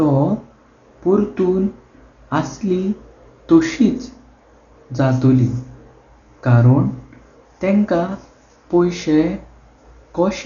तो पोरतूं असलें तोशिच जातोळी कारण तेंका पैशें कशें